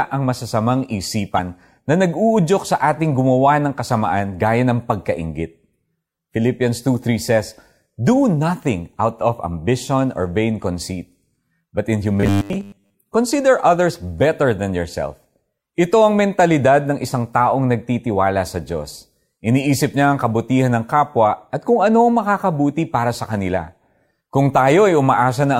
ang masasamang isipan na nag-uudyok sa ating gumawa ng kasamaan gaya ng pagkaingit. Philippians 2.3 says, Do nothing out of ambition or vain conceit, but in humility, consider others better than yourself. Ito ang mentalidad ng isang taong nagtitiwala sa Diyos. Iniisip niya ang kabutihan ng kapwa at kung ano ang makakabuti para sa kanila. Kung tayo ay umaasa na